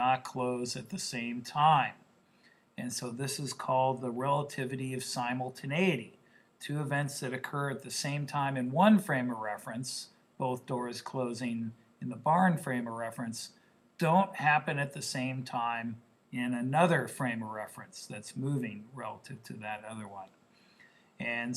not close at the same time. And so this is called the relativity of simultaneity. Two events that occur at the same time in one frame of reference, both doors closing in the barn frame of reference, don't happen at the same time in another frame of reference that's moving relative to that other one. And